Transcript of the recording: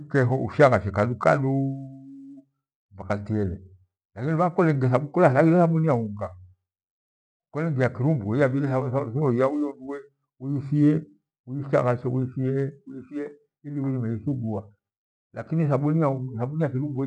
ubhike ho ushangashe kadukadu mpaka thiende lakini kole haraghire thabuni ya unga kole ngeyakirumbue iyabidi uiondoe uifie ufie ushaghashe uifiche uendelei iithagua lakini thabuni ya kurumbue